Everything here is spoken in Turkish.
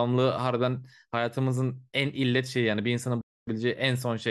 bağımlılığı harbiden hayatımızın en illet şeyi yani bir insana bulaşabileceği en son şey.